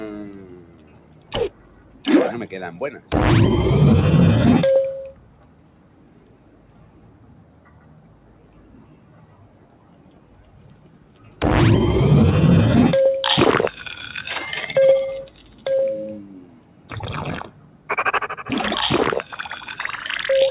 No me quedan buenas.